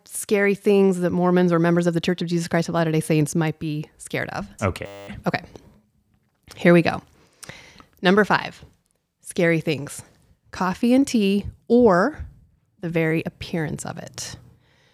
scary things that Mormons or members of the Church of Jesus Christ of Latter day Saints might be scared of. Okay. Okay. Here we go. Number five, scary things coffee and tea or the very appearance of it.